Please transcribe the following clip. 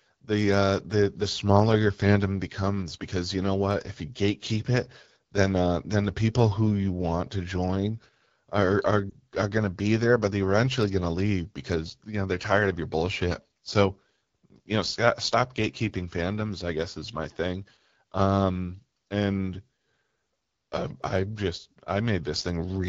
the uh, the the smaller your fandom becomes because you know what if you gatekeep it then uh, then the people who you want to join are are are going to be there but they're eventually going to leave because you know they're tired of your bullshit so you know stop, stop gatekeeping fandoms I guess is my thing um, and I, um, I just I made this thing